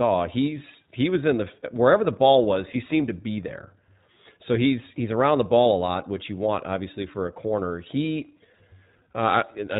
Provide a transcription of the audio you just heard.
saw. He's he was in the wherever the ball was, he seemed to be there. So he's he's around the ball a lot, which you want obviously for a corner. He uh,